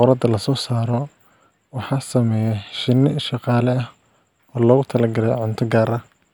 boqoradda la soo saaro, waxaa sameeya shinni shaqaale ah oo loogu talagalay cunto gaar ah.